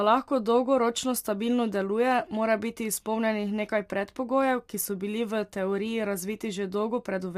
lahko dolgoročno stabilno deluje, mora biti izpolnjenih nekaj predpogojev, ki so bili v teoriji razviti že dolgo pred